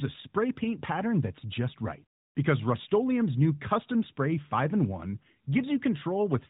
a spray paint pattern that's just right. Because Rust new Custom Spray 5 and 1 gives you control with